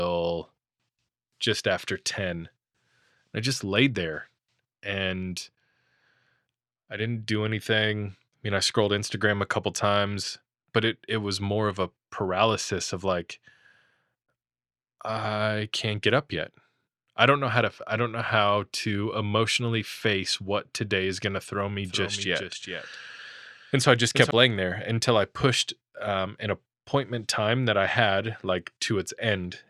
until just after 10. I just laid there and I didn't do anything. I mean, I scrolled Instagram a couple times, but it, it was more of a paralysis of like, I can't get up yet. I don't know how to I don't know how to emotionally face what today is going to throw me just yet. And so I just kept laying there until I pushed um, a appointment time that I had, like to its end,